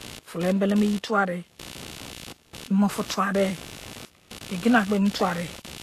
fulo embelemo yei bosei emonino towa mufo tuwadei, egina kpo emo tuwadei